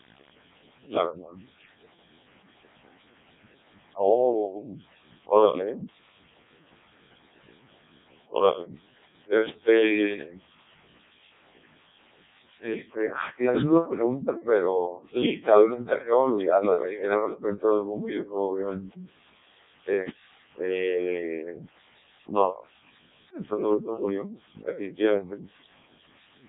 claro. claro. Oh, órale, órale. Este, este, ah, te hace una pregunta, pero literalmente acabo de olvidarla, güey. Era respecto a algún videojuego, obviamente. Este, no, esa no, no murió, definitivamente.